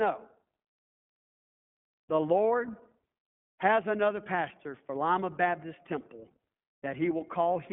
know the Lord has another pastor for Lima Baptist Temple that he will call